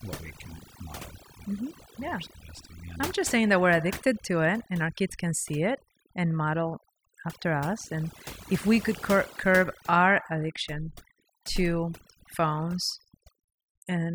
what we can model. Like mm-hmm. Yeah. Suggesting. And I'm just saying that we're addicted to it and our kids can see it and model after us. And if we could cur- curb our addiction to phones and